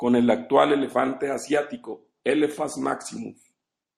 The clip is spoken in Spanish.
con el actual elefante asiático, "Elephas maximus".